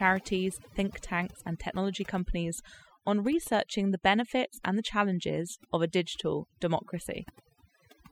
charities, think tanks, and technology companies on researching the benefits and the challenges of a digital democracy.